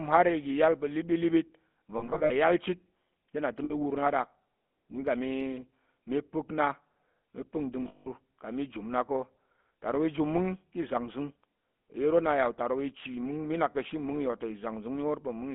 har iga yal pa̱ libit, nva̱ngva̱ ga yal chit, te wur na ɗak mi ga mi pək nna ɗak mi pək ndəng nsur kang mi jujum na ko, utarok ijum mung ká̱ ìzangzəng, iya̱m ro nna yà otarok ichi mung mi wor pa̱